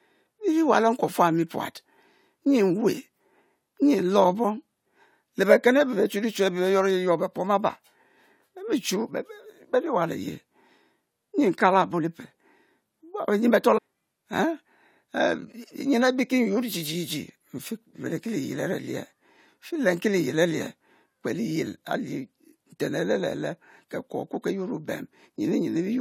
liriwa le nkuofu owami puat nyi nwe nyi nlor'bom, le bekem abe bechulichu abe be yuor eyi yuor bepom abo, bemu chu, beri'wa leye nyi nkalabo lipel wab benyen be en en benyen abi ke beyuor jijidi, nfe lenki liyel a're lie nfe lenki liyel alie, mkpe liyel a li nten lehe lehele kekuo akue keyuor e bem nyen-nyen